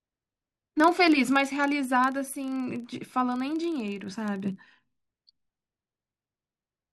Não feliz, mas realizada assim, de- falando em dinheiro, sabe?